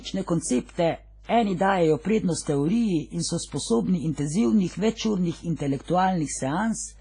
koncepte, eni dajejo prednost teoriji in so sposobni intenzivnih večurnih intelektualnih seans,